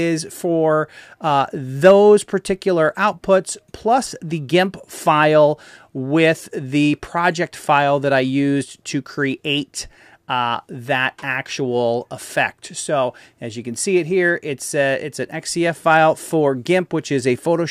for uh, those particular outputs plus the GIMP file with the project file that I used to create uh, that actual effect. So as you can see it here, it's a, uh, it's an XCF file for GIMP, which is a Photoshop